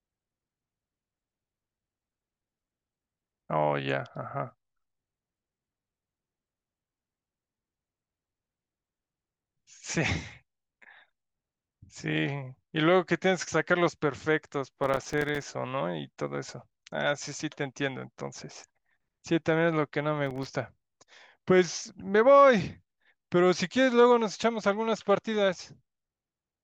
Oh, ya, ajá. Sí, sí. Y luego que tienes que sacar los perfectos para hacer eso, ¿no? Y todo eso. Ah, sí, sí, te entiendo, entonces. Sí, también es lo que no me gusta. Pues me voy. Pero si quieres, luego nos echamos algunas partidas.